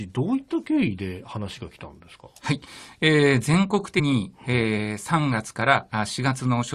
どういった経緯で話が来たんですか、はいえー、全国的に、えー、3月から4月の初